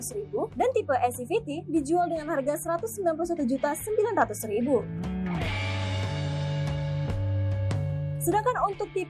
dan tipe SCVT dijual dengan harga 191.900.000. Sedangkan untuk tipe